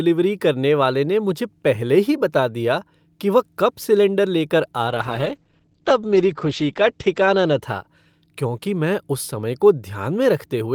delivery करने वाले ने मुझे पहले ही बता दिया कि वह कब सिलेंडर लेकर आ रहा है तब मेरी खुशी का ठिकाना न था क्योंकि मैं उस समय को ध्यान में रखते हुए